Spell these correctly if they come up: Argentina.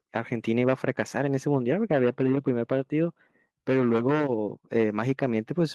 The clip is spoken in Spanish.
Argentina iba a fracasar en ese mundial porque había perdido el primer partido. pero luego eh, mágicamente pues